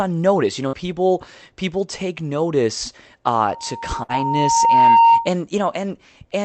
unnoticed you know people people take notice uh, to kindness and and you know and and